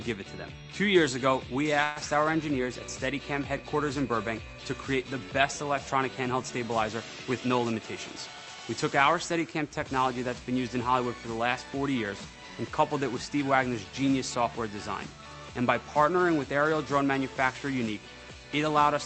give it to them. Two years ago, we asked our engineers at Steadicam headquarters in Burbank to create the best electronic handheld stabilizer with no limitations. We took our Steadicam technology that's been used in Hollywood for the last 40 years and coupled it with Steve Wagner's genius software design. And by partnering with aerial drone manufacturer Yuneec, it allowed us